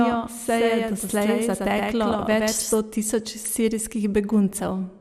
se je doslej zateklo več sto tisoč sirskih beguncev.